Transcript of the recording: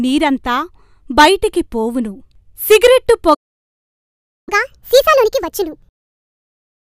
నీరంతా బయటికి పోవును సిగరెట్టు పొగ సీసాలోనికి వచ్చును.